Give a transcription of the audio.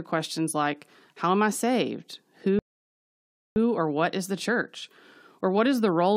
questions like How am I saved? Who or what is the church? Or what is the role